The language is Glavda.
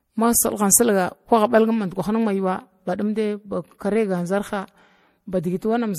ma silgant silga ko a bulum mayiwa ba kariga zərha